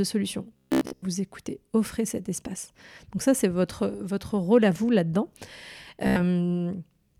de solutions. Juste vous écoutez, offrez cet espace. Donc ça, c'est votre, votre rôle à vous là-dedans. Euh,